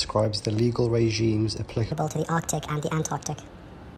describes the legal regimes applicable to the Arctic and the Antarctic.